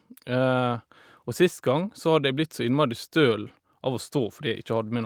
Og sist gang, så hadde jeg blitt så innmari støl av å stå fordi jeg ikke hadde med